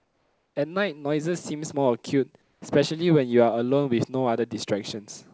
at night noises seems more acute especially when you are alone with no other distractions